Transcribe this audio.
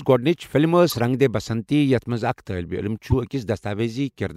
گۄڈٕنِچ فلِم ٲس رنگ دے بسنتی، یَتھ منٛز اکھ طالبہِ علِم چھُ أکِس دستاویزِی کِردار